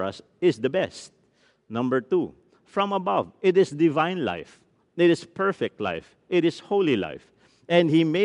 us, is the best. Number two, from above. It is divine life, it is perfect life, it is holy life. And he made